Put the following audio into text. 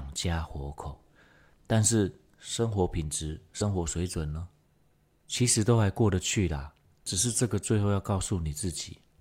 家活口。但是生活品质、生活水准呢，其实都还过得去啦，只是这个最后要告诉你自己，